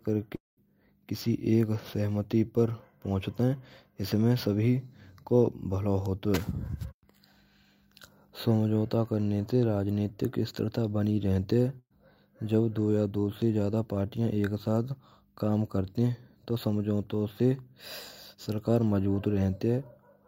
karke kisi ek sahmati per pahunchte hain. Isms sabhi ko bhala ho to hain. Samjhauta karne te rajnitik starta bani rahte hai jo do ya do se dusri jyada partiyan ek sath kam karte hain to samjhoto se sarkar majbut rhte hain